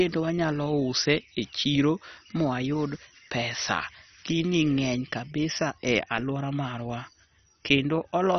kendo wanyalo use e chiro mwa yud pesa. Gini ng'eny kabisa e aluora marwa. Kendo oloso